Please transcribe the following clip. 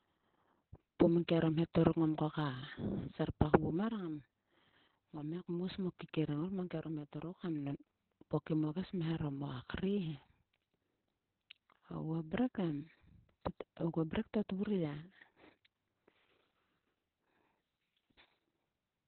kmuspum kero mhetor ruk ngom koka serpak vgum mar. Ngam, ngom ngai kmus mo kekering ngor mang kero mhetor ruk kam pokim o ges kmeharom a kre he. Oguo mrek em. Oguo mrek to tvur ya.